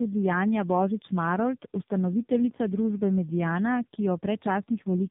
tudi Janja Božič Marolt, ustanoviteljica družbe Mediana, ki o predčasnih